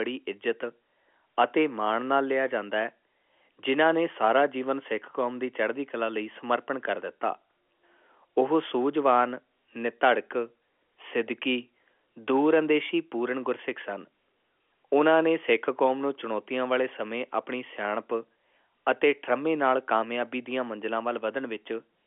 ਬੜੀ ਇੱਜ਼ਤ ਅਤੇ ਮਾਣ ਨਾਲ ਲਿਆ ਜਾਂਦਾ ਹੈ ਜਿਨ੍ਹਾਂ ਨੇ ਸਾਰਾ ਜੀਵਨ ਸਿੱਖ ਕੌਮ ਦੀ ਚੜ੍ਹਦੀ ਕਲਾ ਲਈ ਸਮਰਪਣ ਕਰ ਦਿੱਤਾ ਉਹ ਸੂਝਵਾਨ ਨਿਤੜਕ ਸਿੱਧਕੀ ਦੂਰਅੰਦੇਸ਼ੀ ਪੂਰਨ ਗੁਰਸਿੱਖ ਸਨ ਉਹਨਾਂ ਨੇ ਸਿੱਖ ਕੌਮ ਨੂੰ ਚੁਣੌਤੀਆਂ ਵਾਲੇ ਸਮੇਂ ਆਪਣੀ ਸਿਆਣਪ ਅਤੇ ਠਰਮੇ ਨਾਲ ਕਾਮਯਾਬੀ ਦੀਆਂ ਮੰਜ਼ਲਾਂ ਵੱਲ ਵਧਣ ਵਿੱਚ